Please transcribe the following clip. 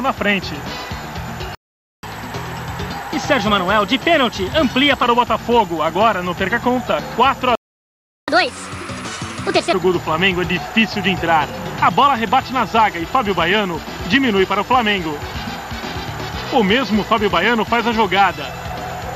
na frente. E Sérgio Manuel, de pênalti, amplia para o Botafogo. Agora, não perca conta, 4 a 2 O terceiro gol do Flamengo é difícil de entrar. A bola rebate na zaga e Fábio Baiano diminui para o Flamengo. O mesmo Fábio Baiano faz a jogada.